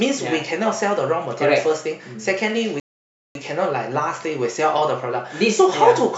means we cannot sell the raw material first thing secondly we cannot like lastly sell the product so how we